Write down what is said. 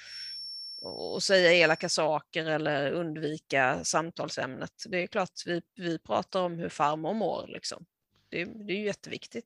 och säga elaka saker eller undvika samtalsämnet. Det är klart vi, vi pratar om hur farmor mår. Liksom. Det, det är ju jätteviktigt.